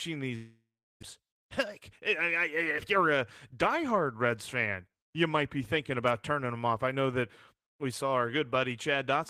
these Heck, if you're a diehard Reds fan, you might be thinking about turning them off. I know that we saw our good buddy Chad Dotson